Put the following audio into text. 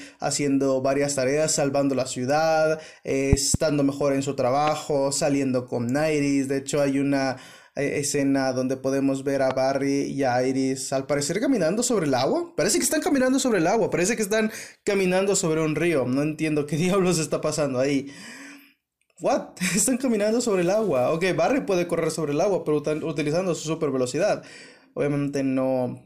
haciendo varias tareas, salvando la ciudad, eh, estando mejor en su trabajo, saliendo con Iris. De hecho, hay una eh, escena donde podemos ver a Barry y a Iris al parecer caminando sobre el agua. Parece que están caminando sobre el agua, parece que están caminando sobre un río. No entiendo qué diablos está pasando ahí. What? Están caminando sobre el agua. Ok, Barry puede correr sobre el agua, pero utilizando su super velocidad. Obviamente no